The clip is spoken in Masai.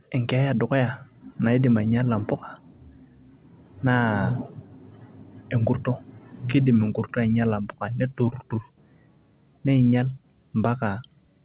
enkeeya edukuya naidim aing'iala mpuka naa enkurto, kidim enkurto aing'ial mpuka neturutur, neing'ial, mpak